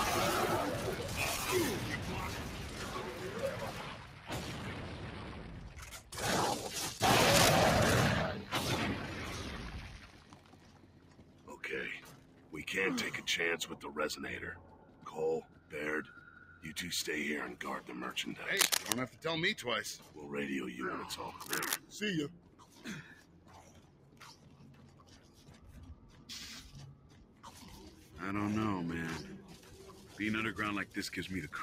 chance with the resonator. Cole, Baird, you two stay here and guard the merchandise. Hey, you don't have to tell me twice. We'll radio you when it's all clear. See ya. I don't know, man. Being underground like this gives me the